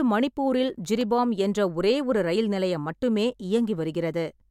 மணிப்பூரில் ஜிரிபாம் என்ற ஒரேயொரு ரயில் நிலையம் மட்டுமே இயங்கி வருகிறது.